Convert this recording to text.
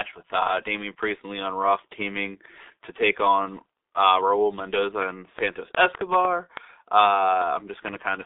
with uh, Damian Priest and Leon Ruff teaming to take on uh, Raul Mendoza and Santos Escobar. Uh, I'm just going to kind of